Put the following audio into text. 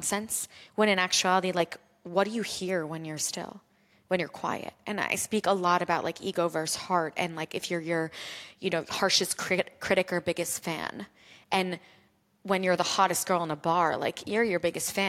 nonsense when in actuality like what do you hear when you're still when you're quiet and i speak a lot about like ego versus heart and like if you're your you know harshest crit- critic or biggest fan and when you're the hottest girl in a bar like you're your biggest fan